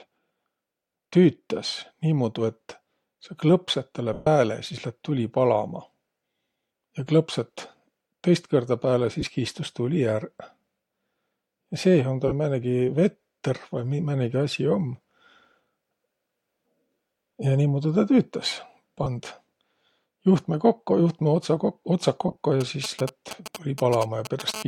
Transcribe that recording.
tüütäs niimudu, et sa klõpsat tälle pääle ja sis lätt tuli palama. Ja klõpsat tõist kõrda pääle, sis kistus tuli ärq. Ja seeh um täl määnegi vetr vai määnegi asi um. Ja niimuudu tä tüütäs, pand jutmõ kokko, juhtmõ otsa kokko, juhtmõ otsaq kokko ja sis lätt tuli palama. Ja peräst